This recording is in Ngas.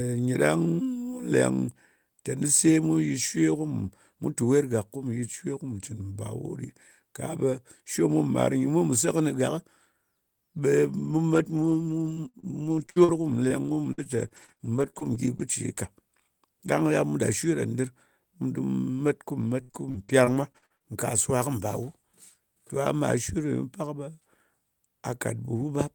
nyɨ ɗang mu leng teni se mu yɨt shwe, kùm. Mu tu wer gàk ko mù yit shwe, kum cɨn mbàwo ɗɨ. Ka ɓe shwe mumàr nyɨ, mu pò se kɨnɨ gakɨ, ɓe mu met, mu mu mu cor ku leng kǝm lɨ te met kum gyi bɨ ce ka. Ɗang gha mu ɗa shwe ɗa ndɨr ɓu ndu met kùm ɗa shwe ɗa ndɨr kum met kum pyarng mwa kàsuwa kɨ mbawo. To a ma shwe ɗo nyɨ ɓe pak ɓe a kàt mbùhu bap.